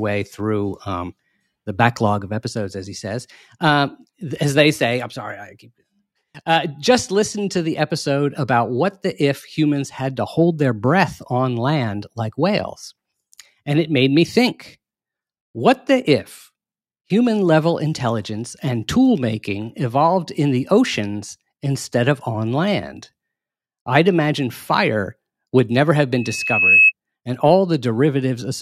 way through um, the backlog of episodes, as he says, um, as they say. I'm sorry, I keep. Uh, just listen to the episode about what the if humans had to hold their breath on land like whales. And it made me think what the if human level intelligence and tool making evolved in the oceans instead of on land? I'd imagine fire would never have been discovered and all the derivatives